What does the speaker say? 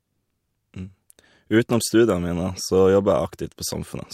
Utenom studiene mine så jobber jeg aktivt på Samfundet,